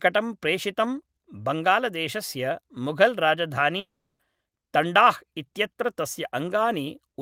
प्रेषितम् बङ्गालदेशस्य मुघलराजधानी तण्डाह् इत्यत्र तस्य अङ्गानि